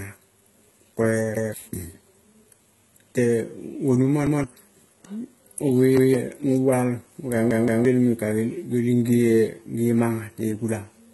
ah ko-e te gonu mono goge eh go-ual ge ulielmoi kagieng ge-e mang ah te gulang ah.